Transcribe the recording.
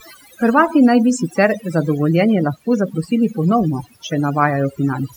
Hrvati naj bi sicer za dovoljenje lahko zaprosili ponovno, še navajajo Finance.